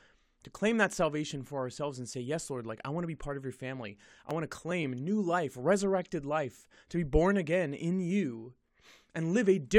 to claim that salvation for ourselves and say, Yes, Lord, like I want to be part of your family. I want to claim new life, resurrected life, to be born again in you and live a